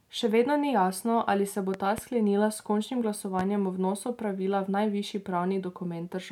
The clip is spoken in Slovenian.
Še vedno ni jasno, ali se bo ta sklenila s končnim glasovanjem o vnosu pravila v najvišji pravni dokument